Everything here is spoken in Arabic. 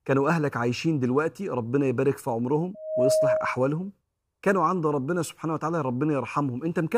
كانوا اهلك عايشين دلوقتي ربنا يبارك في عمرهم ويصلح احوالهم كانوا عند ربنا سبحانه وتعالى ربنا يرحمهم انت